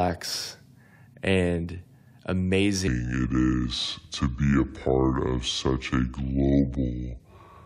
complex and amazing it is to be a part of such a global